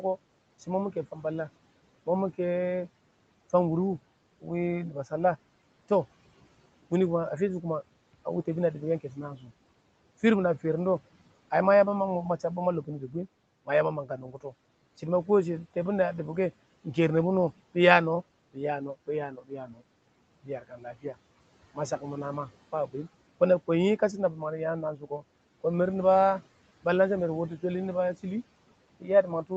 shɪ mɪkɛ fam balla mʊ mɪ kɛ fan wuri wɪɪn nubs a shalla tɔ wuni kume a ta bʊn niyɛ a dʊbʊnɪ kɪ iɪng kashɪ nɪɪn nɛ fir bina firdin dɪ ma chabbs ma karmin dɪ bwin ma ya kwan nʊngʊtɔ, ma kʊ shidɔ tɛɛbʊ niyɛ a dubuke, iɪng keer nibin wuns bɪ ya nɔ bɪ ya nɔ bɪ yaarkang lafiya ma shakking name dɪ bwɪm ksm a kwaan kashɪ nabi yada yaam haan shʊr kʊ kiɪn maar niba a bala kə dɪ wuts shwelin niba shila dɪ ya dɪ mangtɔ